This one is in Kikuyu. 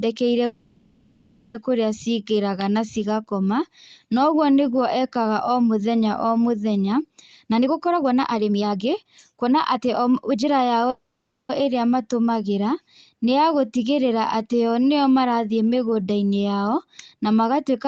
acithondekeire kũrĩa cingĩraga na cigakoma, noguo nĩguo ekaga o mũthenya o mũthenya. Na nĩ gũkoragwo na arĩmi angĩ, kwona atĩ o njĩra yao ĩrĩa matũmagĩra, nĩ yagũtigĩrĩra atĩ o nĩo marathiĩ mĩgũnda-inĩ yao, na magatuĩka